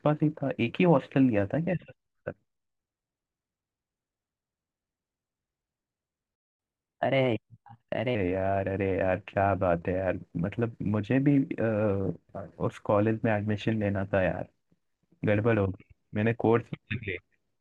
आसपास ही था एक ही हॉस्टल लिया था क्या अरे अरे यार अरे यार क्या बात है यार मतलब मुझे भी अ, उस कॉलेज में एडमिशन लेना था यार गड़बड़ हो गई मैंने कोर्स बदल लिया।